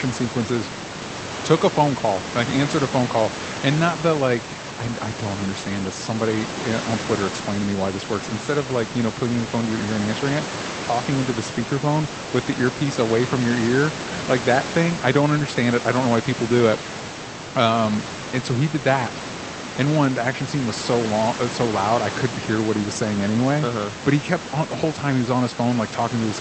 sequences took a phone call, like answered a phone call, and not the like, I, I don't understand this. Somebody eh, on Twitter explained to me why this works. Instead of like, you know, putting the phone to your ear and answering it, talking into the speakerphone with the earpiece away from your ear, like that thing, I don't understand it. I don't know why people do it. Um, and so he did that. And one, the action scene was so long, uh, so loud, I couldn't hear what he was saying anyway. Uh-huh. But he kept on the whole time he was on his phone, like talking to his